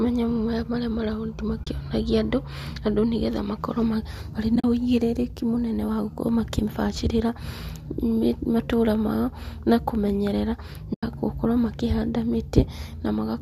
manyamũ maya marĩa marathiĩ makĩonagia andũ, andũ nĩgetha makorwo marĩ na ũigĩrĩrĩki mũnene wa gũkorwo makĩbacĩrĩra matũra mao na kũmenyerera, gũkorwo makĩhanda mĩtĩ, na